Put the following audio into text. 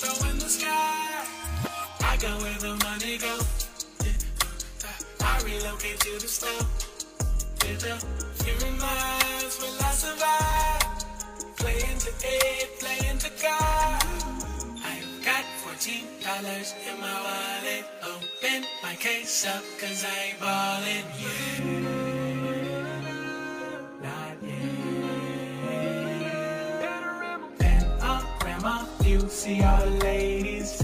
Throw in the sky. I go where the money go. I relocate to the stove. With a few minds, will I survive? Playing to aid, playing to God. I've got $14 in my wallet. Open my case up, cause I ain't ballin'. Yeah. Not yet. grandma you see all the ladies.